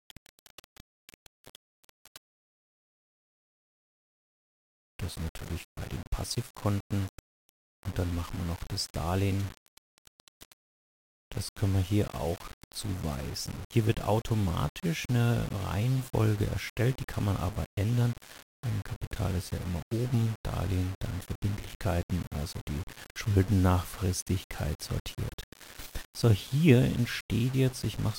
das natürlich bei den Passivkonten. Und dann machen wir noch das Darlehen. Das können wir hier auch zuweisen. Hier wird automatisch eine Reihenfolge erstellt, die kann man aber ändern. Eigenkapital ist ja immer oben, Darlehen, dann Verbindlichkeiten, also die Schuldennachfristigkeit sortiert. So, hier entsteht jetzt, ich mache